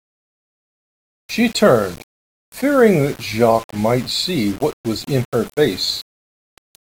She turned, fearing that Jacques might see what was in her face.